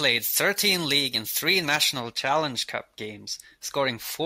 played thirteen league and three National Challenge Cup games, scoring four